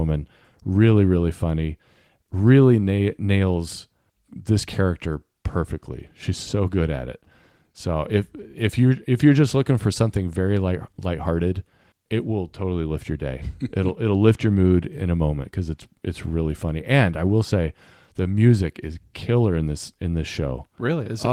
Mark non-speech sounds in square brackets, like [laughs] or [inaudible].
woman. Really, really funny. Really na- nails this character perfectly. She's so good at it. So if if you if you're just looking for something very light lighthearted, it will totally lift your day. [laughs] it'll it'll lift your mood in a moment because it's it's really funny. And I will say, the music is killer in this in this show. Really, is it uh,